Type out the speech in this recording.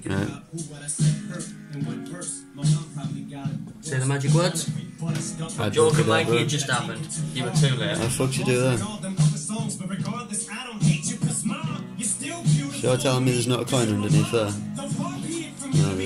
Right. Say the magic words. I joking like it just happened. You were too late. How the fuck you do that? So you're telling me there's not a coin underneath there? No, there